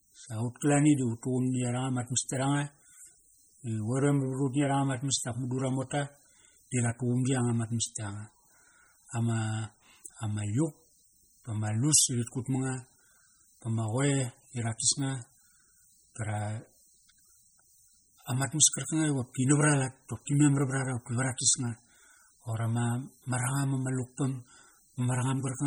Sa ut Kalani da ut tuqum ni yaranga mat mas yaranga. I qoir memar varut ni yaranga mat mas dap mudu ura mota, di ra tuqum di yanga mat mas yanga. Ama, ama yuk, bama lus i rit kut manga, bama qoe i ra tas nga. Da ra, amat mas karkanga i qopki navaralat dopki, memar vra ra opki ve ra tas nga. Roqor ama, ma rangam ama lukpam, bama rangam qarka